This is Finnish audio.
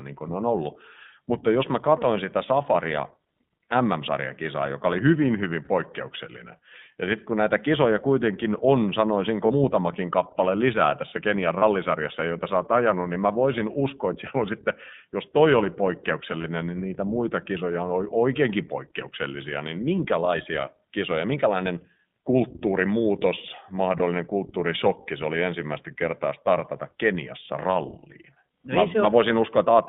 niin kuin ne on ollut. Mutta jos mä katoin sitä safaria MM-sarjan kisaa, joka oli hyvin, hyvin poikkeuksellinen. Ja sitten kun näitä kisoja kuitenkin on, sanoisinko muutamakin kappale lisää tässä Kenian rallisarjassa, joita sä oot ajanut, niin mä voisin uskoa, että siellä on sitten, jos toi oli poikkeuksellinen, niin niitä muita kisoja on oikeinkin poikkeuksellisia. Niin minkälaisia kisoja, minkälainen kulttuurimuutos, mahdollinen kulttuurishokki, se oli ensimmäistä kertaa startata Keniassa ralliin? No mä, se mä voisin uskoa, että